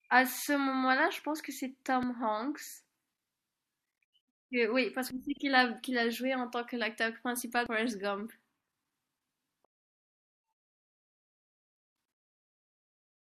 À ce moment-là, je pense que c'est Tom Hanks. Euh, oui, parce je sais qu'il a, qu'il a joué en tant que l'acteur principal Forrest Gump.